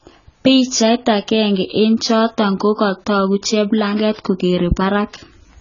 Pichait agenge eng choton kotoku cheblager kokere barak